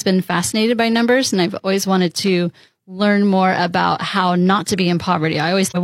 been fascinated by numbers and I've always wanted to learn more about how not to be in poverty. I always